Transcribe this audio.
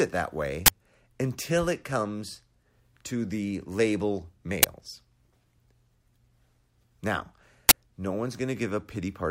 it that way until it comes to the label males. Now, no one's going to give a pity party